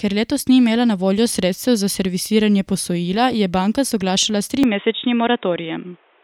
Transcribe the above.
Ker letos ni imela na voljo sredstev za servisiranje posojila, je banka soglašala s trimesečnim moratorijem.